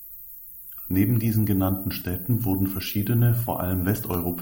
Neben diesen genannten Städten wurden verschiedene, vor allem westeuropäische